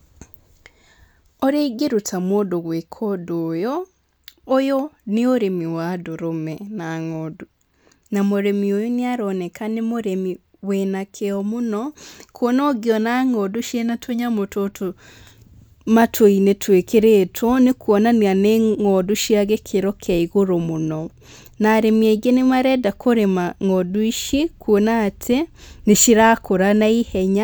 Ũrĩa ingĩruta mũndũ gwĩka ũndũ ũyũ, ũyũ nĩ ũrĩmi wa ndũrũme na ng'ondu. Na mũrĩmi ũyũ nĩaroneka nĩ mũrĩmi wĩna kĩĩo mũno kuona ũngĩona ng'ondu ciĩna tũnyamũ tũtũ matũinĩ twĩkĩrĩtwo nĩ kuonania nĩ ng'ondu cia gĩkĩro kĩa igũrũ mũno. Na arĩmi aingĩ nĩmarenda kũrĩma ng'ondu ici kuona atĩ nĩcirakũra na ihenya